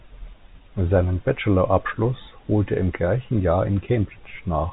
Seinen Bachelor-Abschluss holte er im gleichen Jahr in Cambridge nach.